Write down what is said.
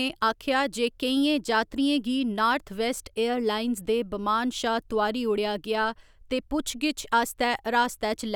ने आखेआ जे केइयें जातरियें गी नार्थवेस्ट एयरलाइंस दे बमान शा तोआरी ओड़ेआ गेआ ते पुच्छ गिच्छ आस्तै हरासतै च